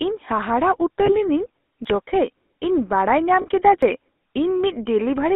ᱤᱧ ᱦᱟᱦᱟᱲᱟᱜ ᱩᱛᱟᱹᱨ ᱞᱤᱱᱟᱹᱧ ᱡᱚᱠᱷᱮᱡ ᱤᱧ ᱵᱟᱰᱟᱭ ᱧᱟᱢ ᱠᱮᱫᱟ ᱡᱮ ᱤᱧ ᱢᱤᱫ ᱰᱮᱞᱤᱵᱷᱟᱨᱤ